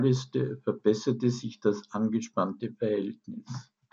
Wahlliste verbesserte sich das angespannte Verhältnis.